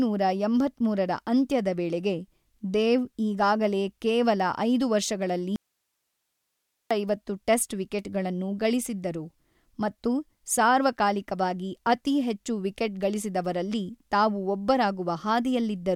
ಎಂಬತ್ತ್ಮೂರರ ಅಂತ್ಯದ ವೇಳೆಗೆ, ದೇವ್ ಈಗಾಗಲೇ ಕೇವಲ ಐದು ವರ್ಷಗಳಲ್ಲಿ ಐವತ್ತು ಟೆಸ್ಟ್ ವಿಕೆಟ್‌ಗಳನ್ನು ಗಳಿಸಿದ್ದರು ಮತ್ತು ಸಾರ್ವಕಾಲಿಕವಾಗಿ ಅತಿ ಹೆಚ್ಚು ವಿಕೆಟ್-ಗಳಿಸಿದವರಲ್ಲಿ ತಾವು ಒಬ್ಬರಾಗುವ ಹಾದಿಯಲ್ಲಿದ್ದರು.